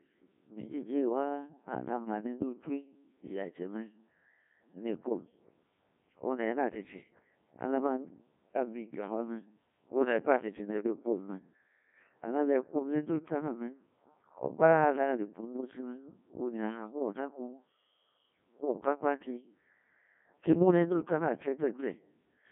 ni jijei waa aleini ama nei odochui yache me, ni kwom. Onu ne yi na tchi tchi alei ni aba… amiyi kwi yafa me onu nekpa tsi tsi neyi ni kwom me yi kuom neidotchuia ana me okpashe ada a li ku ni motchi me onu neyaa fuodoor akun konu woor okpa kpraki, ki muni eido tchua na tche gle gle.